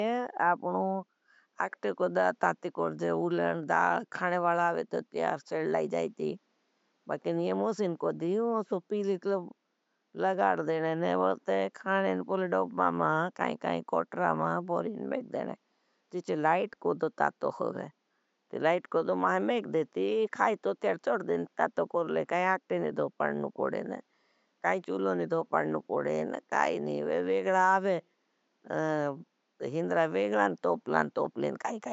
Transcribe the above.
आपनो आक्टे कोड़ा ताती कोड़ जेवु लड़। धाल, खाने वाला आवे तो त्यार सेल लाई जाएती। बाकिन ये मोसिन कोड़ी, वो सुपी लिकल लगाड़ देने ने। धाल ये मूझे छाने के लिए अप्पुर्वाली जब तांगण करते थे भरेए देखा ने। जब आपका चुलो कोड़ नी दो पाड़ना पाड़ना करते हैं, तो क्य विकला आवे ईंदर वेगलान तोपलान तोपलेन